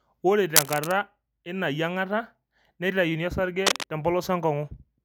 Ore tenkata ena yinagata ,neitayuni osarge tempolos enkong'u.